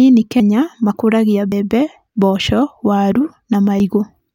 anini Kenya makũragia mbembe, mboco, waru na marigo